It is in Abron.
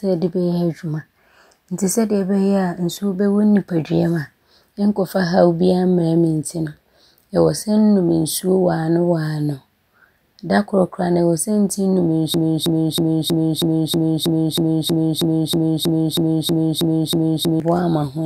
sɛ ɔde bɛyɛ adwuma nti sɛdeɛ ɔbɛyɛ a nsuo bɛwɔ nnipadua ne mu a ɔnkɔfa haw biaa mmrɛ me nti no, ɔwɔ sɛ nnom nsuo waanowaano. Da koro koraa no, ɔwɔ sɛ ntim nom nsuo aaboam ama